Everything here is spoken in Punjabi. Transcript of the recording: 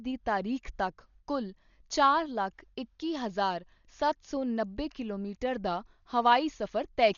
ਦੀ ਤਾਰੀਖ਼ ਤੱਕ ਕੁੱਲ ਚਾਰ ਲੱਖ ਇੱਕੀ ਹਜਾਰ ਸੱਤ ਸੌਨੱਬੇ ਕਿਲੋਮੀਟਰ ਦਾ ਹਵਾਈ ਸਫ਼ਰ ਤੈਅ